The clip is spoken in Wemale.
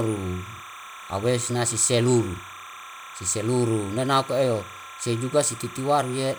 ru awe sina siseluru, siseluru nena ko eo sei juga sititi waru